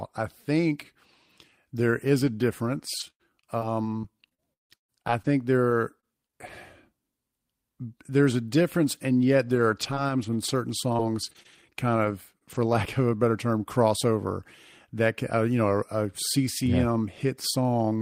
I think there is a difference. Um, I think there there's a difference, and yet there are times when certain songs kind of for lack of a better term, crossover. That uh, you know, a, a CCM yeah. hit song